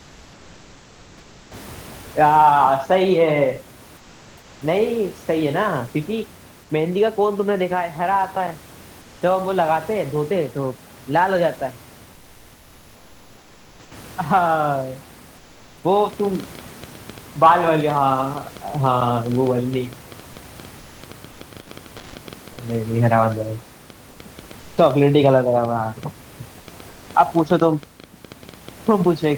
आ, सही है नहीं सही है ना क्योंकि मेहंदी का कोन तुमने देखा है हरा आता है जब हम वो लगाते हैं धोते हैं तो लाल हो जाता है हाँ वो तुम बाल वाली हाँ हाँ वो वाली नहीं नहीं नहीं हरा वाला चॉकलेटी कलर लगा हुआ है। आप पूछो तुम तुम पूछो एक तुम